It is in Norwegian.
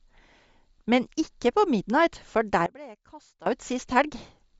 Men IKKE på Midnight, for der ble jeg kasta ut sist helg.